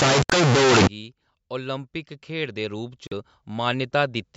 cycle दौड़ गी Olympic खेढ़ दे रूप च मानता दित्ती